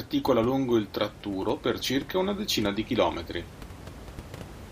articola lungo il tratturo per circa una decina di chilometri.